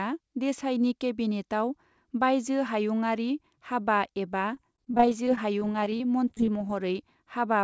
देसाईनि केबिनेटआव बायजो हायुंआरि हाबा एबा बायजो हायुंआरि मन्थ्रि महरै हाबा